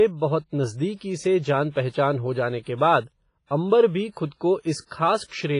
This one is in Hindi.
बहुत नज़दीकी से, जान पहचान हो जाने के बाद, अंबर भी, खुद को इस खास श्रेणी